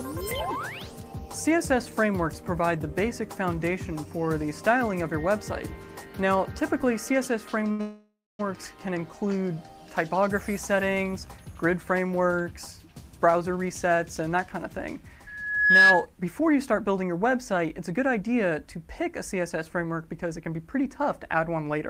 CSS frameworks provide the basic foundation for the styling of your website. Now, typically, CSS frameworks can include typography settings, grid frameworks, browser resets, and that kind of thing. Now, before you start building your website, it's a good idea to pick a CSS framework because it can be pretty tough to add one later.